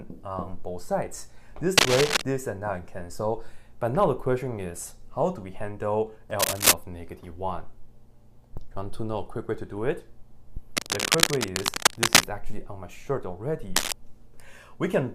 on both sides. This way, this and that cancel. But now the question is, how do we handle ln of negative 1? you want to know a quick way to do it, the quick way is, this is actually on my shirt already. We can